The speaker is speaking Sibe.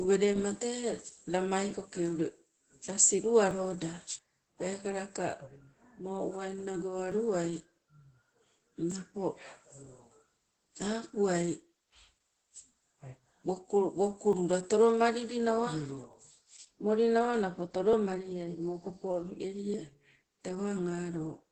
welema tee lamaikoke ule la siluwaloda peekala ka mo uwaingnago aluwai, napo apuwai wokulula tolomalilinawa moli nawa napo tolo maliai mokopo wielia. Tewang alo